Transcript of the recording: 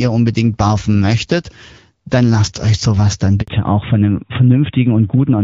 ihr unbedingt barfen möchtet, dann lasst euch sowas dann bitte auch von einem vernünftigen und guten